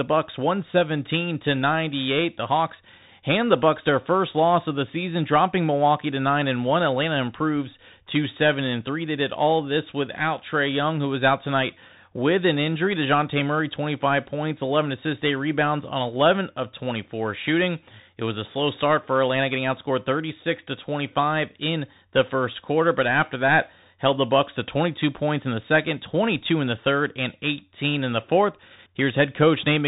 the Bucks 117 to 98. The Hawks hand the Bucks their first loss of the season, dropping Milwaukee to nine and one. Atlanta improves to seven and three. They did all this without Trae Young, who was out tonight with an injury. Dejounte Murray, 25 points, 11 assists, 8 rebounds on 11 of 24 shooting. It was a slow start for Atlanta, getting outscored 36 to 25 in the first quarter, but after that, held the Bucks to 22 points in the second, 22 in the third, and 18 in the fourth. Here's head coach Nate